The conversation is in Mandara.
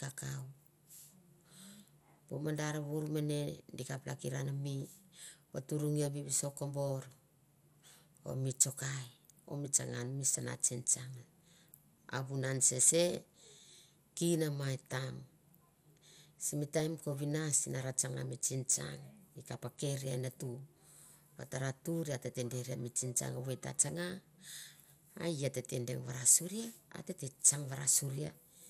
kakau, bu madar vour mane di kap hakiran mi tsingtsang, a vunan mi tsingtsang i kap keri e natu va tara tuir a tete deri mi tsingtsang evoi ta tsanga a e ia tete deng varasoria a tete tsang varasoroa